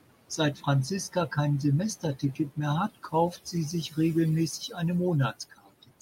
Seit Franziska kein Semesterticket mehr hat, kauft sie sich regelmäßig eine Monatskarte.